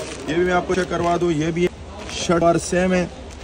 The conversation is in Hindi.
ये भी मैं आपको चेक करवा दूँ ये भी शर्ट शलवार सेम है